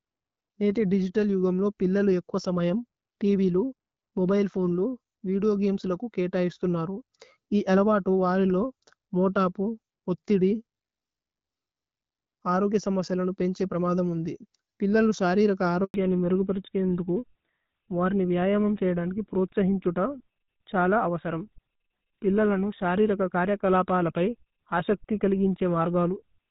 നേതി digital യുഗമ് ലോ പില്ല ലു ഏക്വ സമയമ് ത്വ് ലു മോബിലേ ഫോനേ ലു വിദേഓ ഗമേസ് ലകു കേത ഇശ്ഥുനരു। ഇ അലവ തോ വരി ലു മോതപു ഉത്ഥി ദി അരോഗി സമസേല നുപേന്ഛേ പ്രമദമ് ഉന്ദി। പില്ല ലു ശരി രക അരോഗി അനി മിര്ഗുപരിഛ്കേ ഉന്ന്ഥു മോ വര്നി വ്യയമമ് ഛയ്ദേ അന്കി പ്രോത്സഹിന് ഛുത ഛല അവസരമ്। പില്ല ലു ശരി രക കര്യ കലപലപൈ അസക്തി കലിഗിന്ഛേ മര്ഗ ലു।